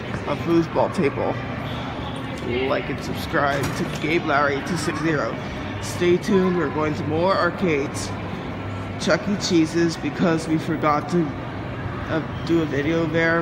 a foosball table. Like and subscribe to Gabe Lowry 260. Stay tuned, we're going to more arcades. Chuck E. Cheese's because we forgot to uh, do a video there